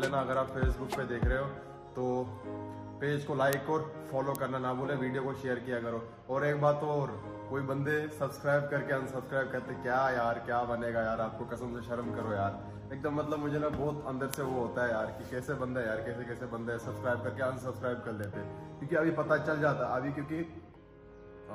लेना अगर आप फेसबुक पर देख रहे हो तो पेज को लाइक और फॉलो करना ना भूलें वीडियो को शेयर किया करो और एक बात और कोई बंदे सब्सक्राइब करके अनसब्सक्राइब करते क्या यार क्या बनेगा यार आपको कसम से शर्म करो यार एकदम मतलब मुझे ना बहुत अंदर से वो होता है यार कि कैसे बंदा यार कैसे कैसे बंदे सब्सक्राइब करके अनसब्सक्राइब कर लेते क्योंकि अभी पता चल जाता अभी क्योंकि